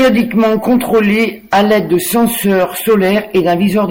périodiquement contrôlée à l'aide de senseurs solaires et d'un viseur